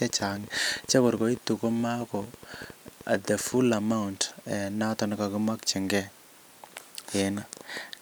che chang che kor koitu komako the full amount noton ne kogimokinge en